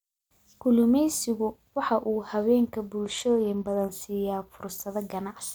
Kalluumaysigu waxa uu haweenka bulshooyin badan siiya fursado ganacsi.